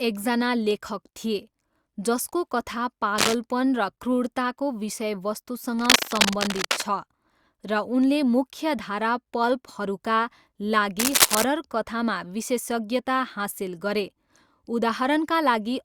एकजना लेखक थिए जसको कथा पागलपन र क्रूरताको विषयवस्तुसँग सम्बन्धित छ र उनले मुख्यधारा पल्पहरूका लागि हरर कथामा विशेषज्ञता हासिल गरे, उदाहरणका लागि